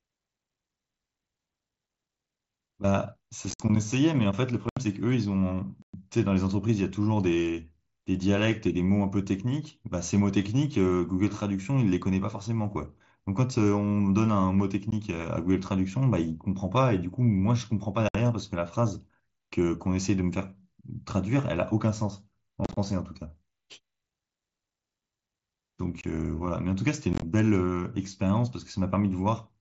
Bah, c'est ce qu'on essayait, mais en fait, le problème, c'est qu'eux, ils ont, tu sais, dans les entreprises, il y a toujours des, des dialectes et des mots un peu techniques. Bah, ces mots techniques, euh, Google Traduction, il les connaît pas forcément, quoi. Donc, quand euh, on donne un mot technique à à Google Traduction, bah, il comprend pas, et du coup, moi, je comprends pas derrière, parce que la phrase que, qu'on essaye de me faire traduire, elle a aucun sens. En français, en tout cas. Donc, euh, voilà. Mais en tout cas, c'était une belle, euh, expérience, parce que ça m'a permis de voir